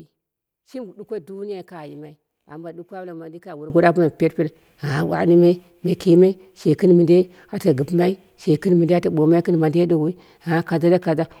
shimi ɗuko duniya ka yimai, amma ɗuko ba manɗi ka wore goro aromai pet pet ngu wane me me kimi she gɨn mɨndei ata gɨpɨmai she gɨn mɨndei ata ɓomai gɨn mandei dowu ah kaya da kaja